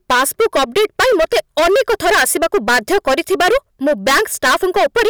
passbook update ପାଇଁ ମୋତେ ଅନେକ ଥର ଆସିବାକୁ ବାଧ୍ୟ କରିଥିବାରୁ, ମୁଁ ବ୍ୟାଙ୍କ୍ ଷ୍ଟାଫ୍‌ଙ୍କୁ ଉପରେ